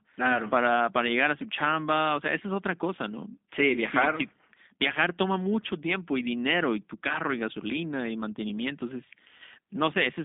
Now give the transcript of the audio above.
Claro. Para, para llegar a su chamba, o sea, eso es otra cosa, ¿no? Sí, viajar. viajar toma mucho tiempo y dinero y tu carro y gasolina y mantenimiento, entonces, no sé, esa